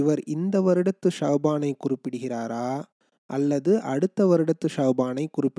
இவர் இந்த வருடத்து ஷாபானை குறிப்பிடுகிறாரா அல்லது அடுத்த வருடத்து ஷாபானை